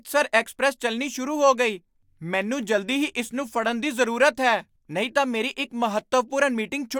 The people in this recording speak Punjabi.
ਅੰਮ੍ਰਿਤਸਰ ਐਕਸਪ੍ਰੈੱਸ ਚੱਲਣੀ ਸ਼ੁਰੂ ਹੋ ਗਈ। ਮੈਨੂੰ ਜਲਦੀ ਹੀ ਇਸ ਨੂੰ ਫੜਨ ਦੀ ਜ਼ਰੂਰਤ ਹੈ ਨਹੀਂ ਤਾਂ ਮੇਰੀ ਇੱਕ ਮਹੱਤਵਪੂਰਨ ਮੀਟਿੰਗ